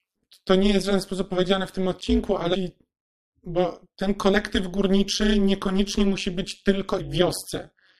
to nie jest w żaden sposób powiedziane w tym odcinku, ale jeśli bo ten kolektyw górniczy niekoniecznie musi być tylko wiosce.